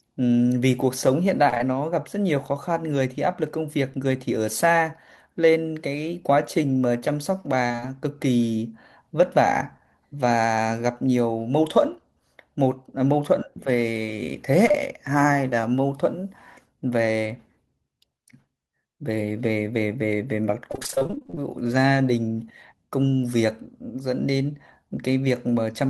ừm, vì cuộc sống hiện đại nó gặp rất nhiều khó khăn người thì áp lực công việc người thì ở xa nên cái quá trình mà chăm sóc bà cực kỳ vất vả và gặp nhiều mâu thuẫn một là mâu thuẫn về thế hệ hai là mâu thuẫn về về về về về về mặt cuộc sống ví dụ gia đình công việc dẫn đến cái việc mà chăm